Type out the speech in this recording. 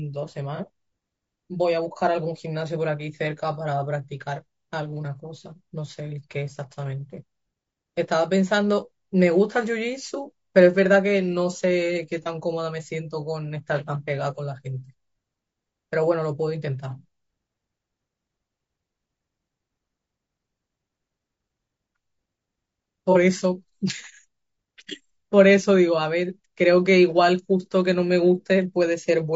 dos semanas, voy a buscar algún gimnasio por aquí cerca para practicar alguna cosa. No sé el qué exactamente. Estaba pensando, me gusta el jiu-jitsu, pero es verdad que no sé qué tan cómoda me siento con estar tan pegada con la gente. Pero bueno, lo puedo intentar. Por eso, por eso digo, a ver, creo que igual justo que no me guste puede ser